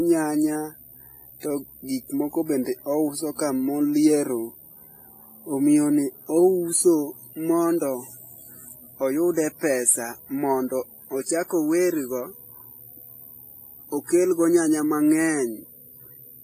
nyanya to gik moko bende ousoka moliero, miyoni ouso mondo oyude pesa mondo ochak owergo, okelgo nyanya mang'eny